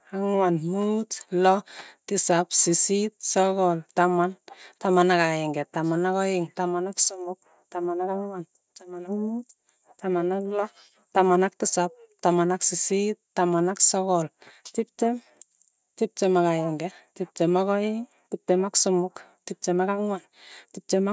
ang'wan, muut, loo, tisap, sisiit, sogol, taman, taman akenge, taman ak' aeng, taman ak somok, taman ak ang'wan, taman ak muut, taman ak loo, taman ak tisap, taman ak sisiit, taman ak sogol, tiptem, tiptem ak aeng'e, tiptem ak aeng', tiptem ak somok, tiptem ak ang'wan, tiptem ak